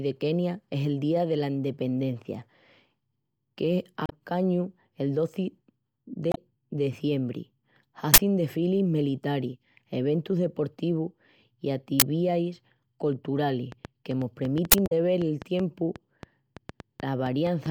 de Kenia es el día dela endependencia, que es a ca añu el dozi de deziembri. Hazin desfilis melitaris, eventus deportivus i ativiais colturalis que mos premitin de vel al tiempu la variança